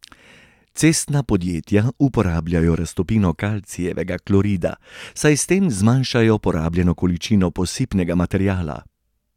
Cestna podjetja uporabljajo raztopino kalcijevega klorida, saj s tem zmanjšajo porabljeno količino posipnega materiala.